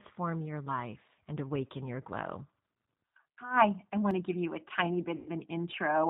your life and awaken your glow. Hi, I want to give you a tiny bit an intro.